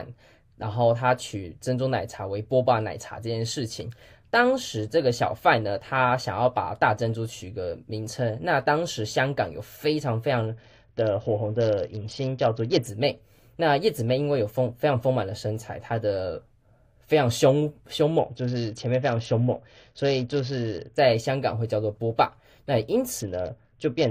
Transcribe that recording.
然后他取珍珠奶茶为波霸奶茶这件事情。当时这个小贩呢，他想要把大珍珠取个名称。那当时香港有非常非常的火红的影星叫做叶子妹。那叶子妹因为有丰非常丰满的身材，她的非常凶凶猛，就是前面非常凶猛，所以就是在香港会叫做波霸，那因此呢就变